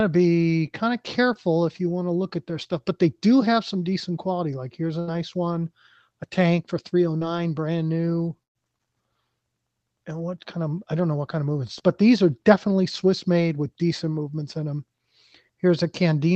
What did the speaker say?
to be kind of careful if you want to look at their stuff, but they do have some decent quality. Like here's a nice one, a tank for 309, brand new. And what kind of I don't know what kind of movements, but these are definitely Swiss made with decent movements in them. Here's a Candino